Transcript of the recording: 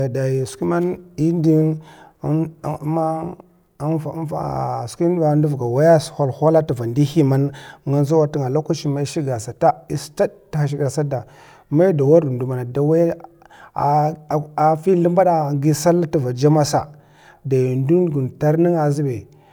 dai skwi man ndi skwin ndi man ndv ga waya s'hwalhwala tva ndihi man nga ndzaw tnga in shikga sta yi stad t'hèshèkèd sat da, mai da warrd ndo mana dwai a fi slbad angi sal tva jama sa, dai ndu'gn tar nènga zbi